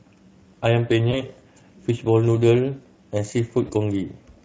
Ayam Penyet fish ball noodle and Seafood Congee